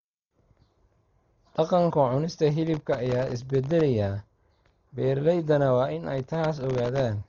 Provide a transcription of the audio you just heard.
Dhaqanka cunista hilibka ayaa isbedelaya, beeralaydana waa in ay taas ogaadaan.